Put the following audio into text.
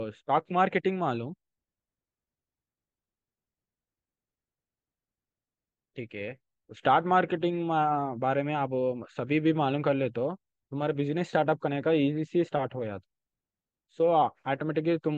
stock marketing मालूम ठीक है स्टॉक मार्केटिंग मा, बारे में आप सभी भी मालूम कर ले तो तुम्हारा बिजनेस स्टार्टअप करने का इजी से स्टार्ट हो जाता सो ऑटोमेटिकली तुम